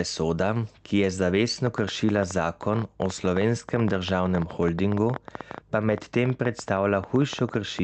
Soda, ki je zavestno kršila zakon o Slovenskem državnem holdingu, pa medtem predstavlja hujšo kršitev